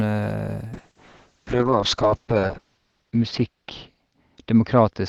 prøver å skape musikk demokratisk